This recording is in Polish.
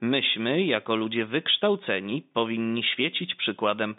"Myśmy, jako ludzie wykształceni, powinni świecić przykładem